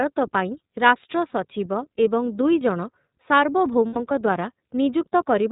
ଭାରତ ପାଇଁ ରାଷ୍ଟ୍ର ସଚିବ ଏବଂ ଦୁଇ ଜଣ ସାର୍ବଭୌମଙ୍କ ଦ୍ୱାରା ନିଯୁକ୍ତ